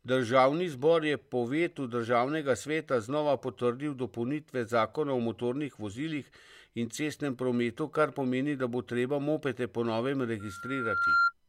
Državni zbor je po vetu državnega sveta znova potrdil dopolnitve zakona o motornih vozilih in cestnem prometu, kar pomeni, da bo treba mopede po novem registrirati.